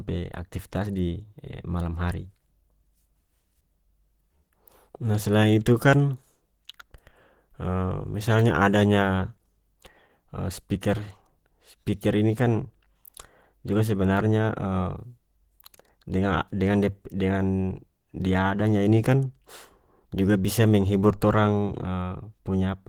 pe aktifitas di malam hari nah selain itu kan misalnya adanya spiker- spiker ini kan juga sebenarnya dengan dep- dengan dia adanya ini kan juga bisa menghibur torang punya